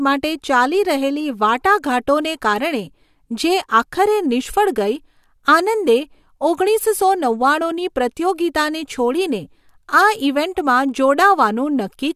માટે ચાલી રહેલી વાટાઘાટોને કારણે, જે આખરે નિષ્ફળ ગઈ, આનંદે ઓગણીસસો નવ્વાણુંની પ્રતિયોગિતાને છોડીને આ ઈવેન્ટમાં જોડાવાનું નક્કી